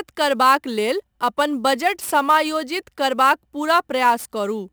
करबाक लेल अपन बजट समायोजित करबाक पूरा प्रयास करु।